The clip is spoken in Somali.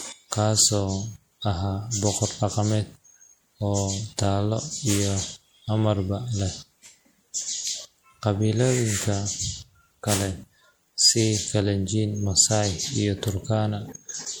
kaasoo ahaa boqor dhaqameed oo talo iyo amarba leh. Qabiilooyinka kale sida Kalenjin, Maasai iyo Turkana